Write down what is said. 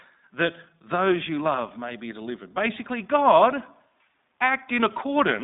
that those you love may be delivered. Basically, God, act in accordance